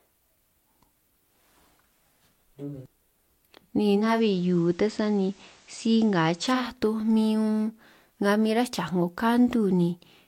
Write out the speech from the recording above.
ni na'bbi hiu ta sani si nga chaj toj min unn nga min ráj cha 'ngo kantu ni